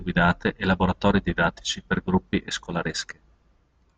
guidate e laboratori didattici per gruppi e scolaresche.